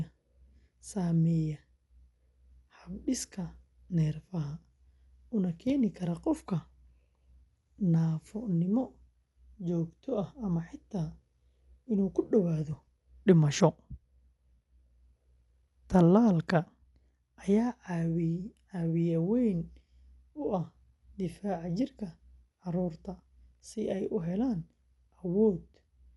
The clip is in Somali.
saameeya habdhiska neerfaha, una keeni kara qofka naafo joogto ah ama xitaa dhimasho. Tallaalka ayaa caawiye weyn u ah difaaca jirka carruurta si ay u helaan awood